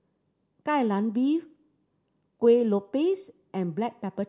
Kai Lan Beef Kuih Lopes and Black Pepper